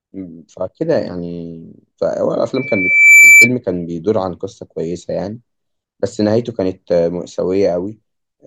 م، فكده يعني فهو الافلام كان بت... الفيلم كان بيدور عن قصة كويسة يعني بس نهايته كانت آه، مأساوية قوي